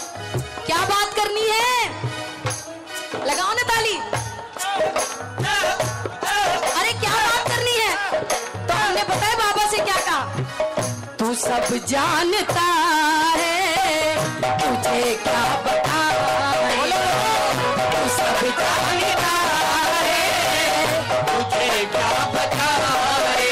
सब जानता है तुझे क्या बताए तू सब जानता है